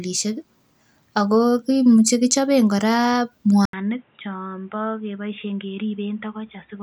kandilishek kii ako kimuche kichobe Koraa muanik chon bo keboishen keriben tokoch